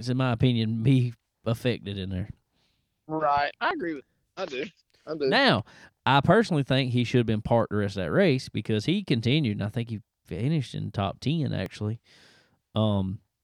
in my opinion, be affected in there? Right, I agree with. I do. I do. Now, I personally think he should have been parked the rest of that race because he continued, and I think he finished in top ten actually. Um,